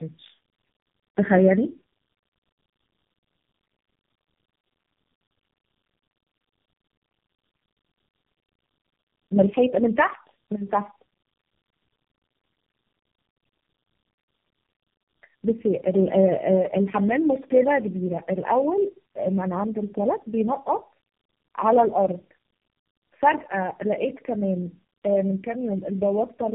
اتحلتش تخيلي من الحيط من تحت من تحت بصي ال- آه، آه، الحمام مشكلة كبيرة الأول آه، من عند التواليت بينقط على الأرض فجأة لقيت كمان آه، من كام يوم البواب طالع